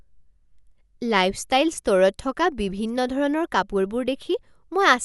lifestyle ষ্ট'ৰত থকা বিভিন্ন ধৰণৰ কাপোৰবোৰ দেখি মই